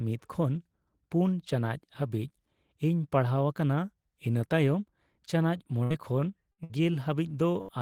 ᱢᱤᱫ ᱠᱷᱚᱱ ᱯᱩᱱ ᱪᱟᱱᱟᱪ ᱦᱟᱵᱤᱪ ᱤᱧ ᱯᱟᱲᱦᱟᱣ ᱟᱠᱟᱱᱟ ᱤᱱᱟᱹ ᱛᱟᱭᱚᱢ ᱪᱟᱱᱟᱪ ᱢᱚᱲᱮ ᱠᱷᱚᱱ ᱜᱮᱞ ᱦᱟᱵᱤᱪ ᱫᱚ